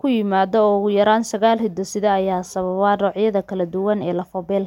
ku yimaadda ugu yaraan sagaal hidde-side ayaa sababa noocyada kala duwan ee lafo-beelka.